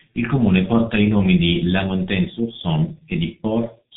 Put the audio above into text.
il comune porta i nomi di "La Montagne-sur-Somme" e di "Port-Somme.